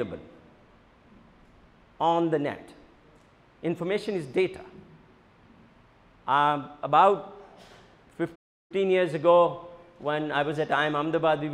on the net. Information is data. Um, about 15 years ago, when I was at IIM Ahmedabad, we